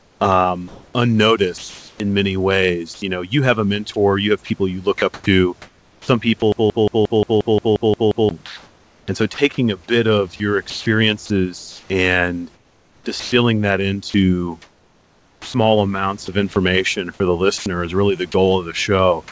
um, unnoticed in many ways. You know, you have a mentor, you have people you look up to. Some people don't. And so taking a bit of your experiences and distilling that into small amounts of information for the listener is really the goal of the show.